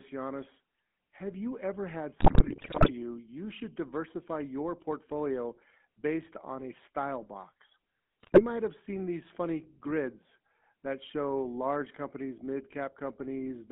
Llanes. Have you ever had somebody tell you you should diversify your portfolio based on a style box? You might have seen these funny grids that show large companies, mid-cap companies,